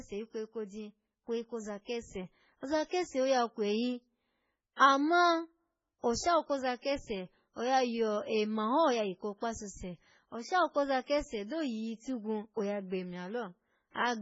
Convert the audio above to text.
kese ikweyi koji? Ikweyi koza kese oza kese oya kweyi amma oshawu koza kese, oya yo-ema ho ya yi ko kpasuse oshawu koza kese odo yiyi tigwu oya gbemya lo-agbema